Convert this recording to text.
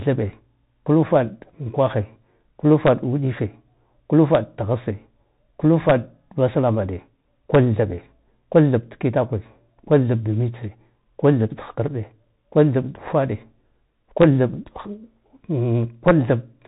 thaɓɓe, kul ufaɗ t unkwakhe, kul ufaɗ t uɗife, kul ufaɗ t tghasse, kul ufaɗ t vaslambaɗe, kul thaɓɓ, kul thaɓ t kitakwe, kul thaɓ t mitse, kul thaɓ t khkarɗe, kul thaɓ t ufaɗe, kul thaɓ kul thaɓ